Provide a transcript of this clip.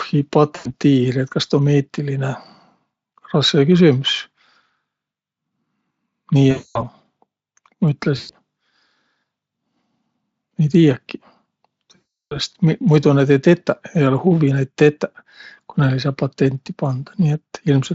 patõntiiriq, et kas tuu um eetiline? Rassõ küsümüs. Nii ja ma ütlesiq, ei tiiäkiq. külest m- muido näid ei tetäq, olõ-õi huvvi näid tetäq, ku näile ei saaq patenti pandaq. Nii et ilmselt